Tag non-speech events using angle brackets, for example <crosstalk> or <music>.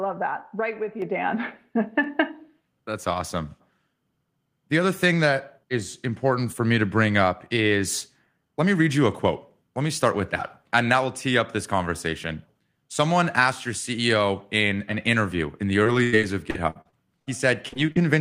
love that. Right with you, Dan. <laughs> That's awesome. The other thing that is important for me to bring up is let me read you a quote. Let me start with that. And that will tee up this conversation. Someone asked your CEO in an interview in the early days of GitHub. He said, Can you convince